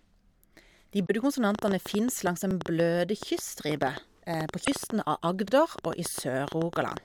De blaute konsonantene fins langs den bløte kyststripe, på kysten av Agder og i Sør-Rogaland.